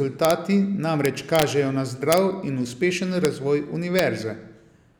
rezultati namreč kažejo na zdrav in uspešen razvoj univerze.